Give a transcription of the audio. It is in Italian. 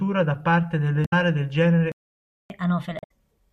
da parte delle zanzare del genere "Anopheles".